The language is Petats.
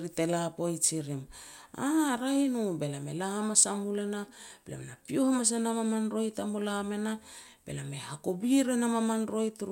ri te la poij i rim", "Aah, raeh i no." Be lam e la hamas a mul e nah, be lam na pio hamas ne nam a man roi tamulam e nah, be lam hakovi re nam a man roi turu